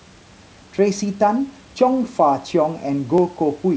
Tracey Tan Chong Fah Cheong and Goh Koh Pui